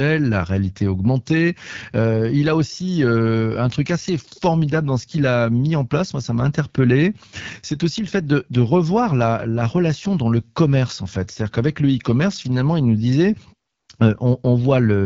la réalité augmentée. il a aussi un truc assez formidable dans ce qu'il a mis en place. Moi, ça m'a interpellé. C'est aussi le fait de, revoir la, relation dans le commerce en fait. C'est-à-dire qu'avec le e-commerce, finalement, il nous disait on, voit le,